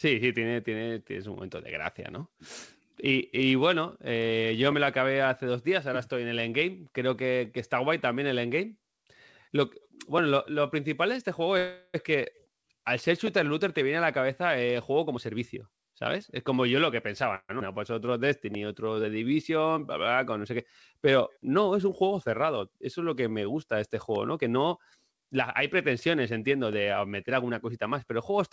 Sí, sí, tiene, tiene, momento de gracia, ¿no? Y, bueno, eh, yo me la acabé hace dos días, ahora estoy en el endgame. Creo que, está guay también el endgame. bueno, lo, principal de este juego es que al ser shooter looter te viene a la cabeza eh, juego como servicio, ¿sabes? Es como yo lo que pensaba, ¿no? Bueno, pues otro Destiny, otro de Division, con no sé qué. Pero no, es un juego cerrado. Eso es lo que me gusta de este juego, ¿no? Que no... hay pretensiones, entiendo, de meter alguna cosita más, pero el juego está